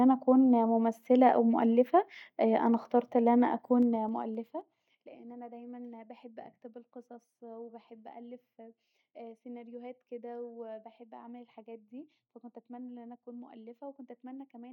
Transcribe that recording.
انا اكون ممثله او مؤلفه أنا اخرت أن انا اكون مؤلفه لأن انا دايما بحب اكتب القصص وبحب ألف سنريوهات كدا وبحب اعمل الحاجات ديه ف كنت اتمني ان انا أكون مؤلفه وكنت اتمني كمان